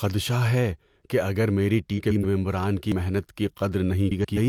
خدشہ ہے کہ اگر میری ٹیم کے ممران کی محنت کی قدر نہیں کی گئی